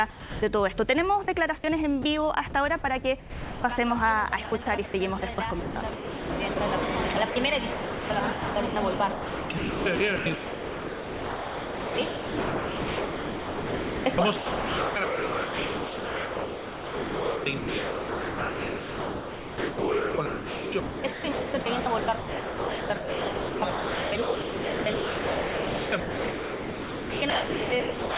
de todo esto. Tenemos declaraciones en vivo hasta ahora para que pasemos a, escuchar y seguimos después comentando. la primera vicepresidenta de la República, Dina Boluarte. Yo creo que debería venir. ¿Sí? Claro, por supuesto. Vamos a, vamos a a Pedro Castillo, vamos a sacarlo del poder, de inmediato la Fuerza Armada tiene que estar con el pueblo y con la Constitución. Eso significa que Dina Boluarte se podría convertir en la próxima presidenta del Perú, la primera mujer en la historia. efectivamente. ¿Y qué nos dice de sus